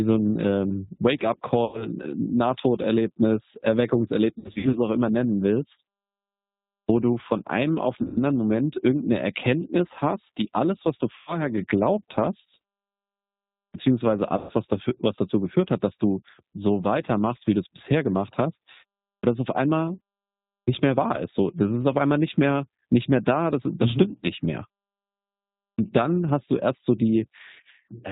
so ein ähm, Wake-up-Call, Nahtoderlebnis, Erweckungserlebnis, wie du es auch immer nennen willst, wo du von einem auf den anderen Moment irgendeine Erkenntnis hast, die alles, was du vorher geglaubt hast, beziehungsweise alles, was, dafür, was dazu geführt hat, dass du so weitermachst, wie du es bisher gemacht hast, wo das auf einmal nicht mehr wahr ist. So, das ist auf einmal nicht mehr, nicht mehr da, das, das mhm. stimmt nicht mehr. Und dann hast du erst so die, äh,